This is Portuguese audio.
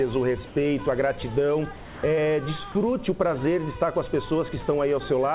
o respeito, a gratidão. É, desfrute o prazer de estar com as pessoas que estão aí ao seu